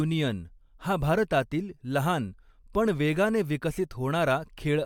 union हा भारतातील लहान पण वेगाने विकसित होणारा खेळ